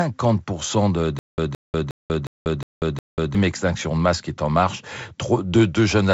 50% des extinction de masse qui est en marche. deux, jeunes